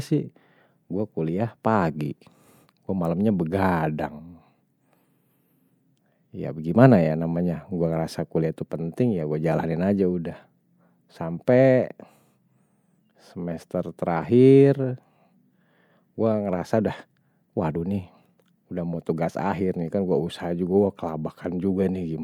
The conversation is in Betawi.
sih, gue kuliah pagi, gue malemnya bergadang. Ya gimana ya namanya, gue ngerasa kuliah itu penting, ya gue jalanin aja udah. Sampe semester terakhir, gue ngerasa dah, waduh nih, udah mau tugas akhir nih, kan gue usaha juga, gue kelabakan juga nih.